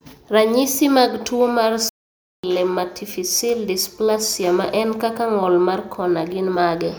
Ranyisi mag tuwo mar spondylometaphyseal dysplasia ma en kaka ng'ol mar kona gin mage?